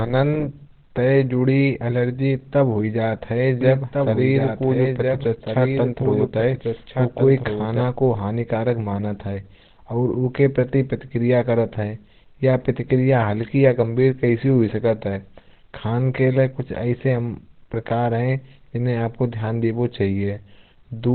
से जुड़ी एलर्जी तब होती है जब शरीर का जो प्रतिरक्षा तंत्र होता है। वो कोई खाना को हानिकारक मानता है और उनके प्रति प्रतिक्रिया दिखाता है। यह प्रतिक्रिया हल्की या गंभीर हो सकती है। खाने के लिए कुछ ऐसे प्रकार हैं जिन्हें आपको ध्यान देना चाहिए।